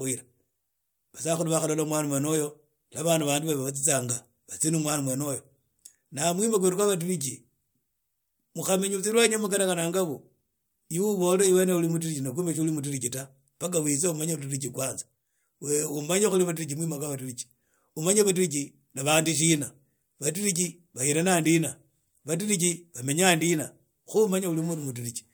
khuhila basakhulu bakhalolala mwana wene oyo lwa bana bandi batsitsanga batsie nu mwna wene uyu naa mwima khweru khwa badiriji mukhamenya tsa irwanyi mughanakhanaga yivbe ubole ibe ni mudiriji kumbe ibe nu mudiriji ta mapaka witse umanye ludiliji kwanza umanye khili badiriji mwima khwa badiriji umanye badiriji ni bandu shina badiriji bahirina ndin abadiriji bamenya ndina khu umanye oli mundu mudiriji